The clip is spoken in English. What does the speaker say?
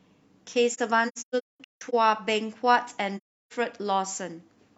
Kesavan Soon Chua Beng Huat and Wilfed Lawson